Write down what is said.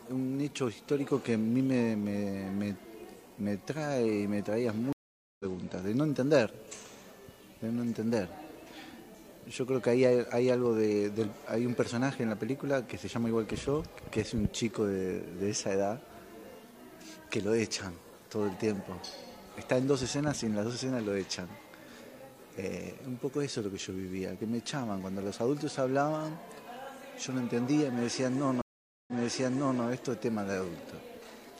hecho histórico que a mí me, trae y me traía muchas preguntas, de no entender, de no entender. Yo creo que ahí hay, algo de, Hay un personaje en la película que se llama igual que yo, que es un chico de esa edad, que lo echan todo el tiempo. Está en dos escenas y en las dos escenas lo echan. Eh, un poco eso es lo que yo vivía, que me echaban. Cuando los adultos hablaban, yo no entendía y me decían, no, no, esto es tema de adulto.